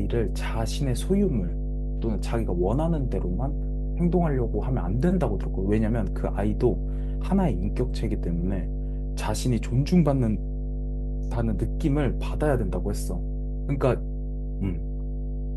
아이를 자신의 소유물 또는 자기가 원하는 대로만 행동하려고 하면 안 된다고 들었고 왜냐면 그 아이도 하나의 인격체이기 때문에 자신이 존중받는다는 느낌을 받아야 된다고 했어. 그러니까 음,